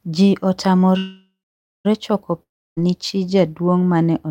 Ji otamore choko ni chi jaduong mane